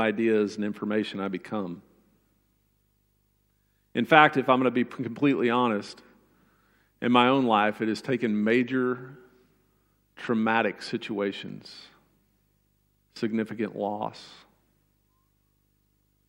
ideas and information I become. In fact, if I'm going to be completely honest, in my own life, it has taken major traumatic situations significant loss